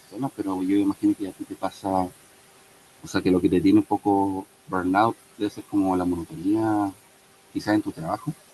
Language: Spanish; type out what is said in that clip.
persona, pero yo imagino que a ti te pasa, o sea, que lo que te tiene un poco burnout debe ser como la monotonía, quizás en tu trabajo,